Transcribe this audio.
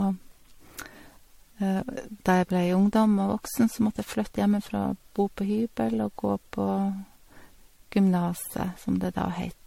Og da jeg ble ungdom og voksen, så måtte jeg flytte hjemmefra og bo på hybel og gå på gymnaset, som det da het.